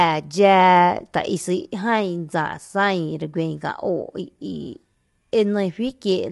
ⱥⱥ dxáá ta i sý’ jyn dsa sán ire guen kää óó’ i i enɇ fí kiee’